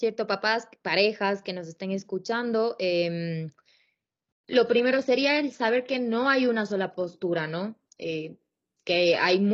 cierto? Papás, parejas que nos estén escuchando, em, lo primero sería el saber que no hay una sola postura, ¿no? Eh, que hay